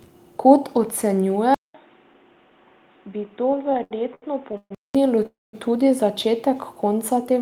Kot ocenjuje, bi to verjetno pomenilo tudi začetek konca te